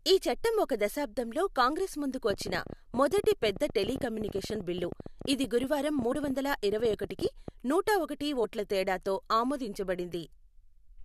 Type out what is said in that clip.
ఈ చట్టం ఒక దశాబ్దంలో కాంగ్రెస్ ముందుకు వచ్చిన మొదటి పెద్ద టెలికమ్యూనికేషన్ బిల్లు, ఇది గురువారం మూడు వందల ఇరవై ఒకటికి నూట ఒకటి ఓట్ల తేడాతో ఆమోదించబడింది.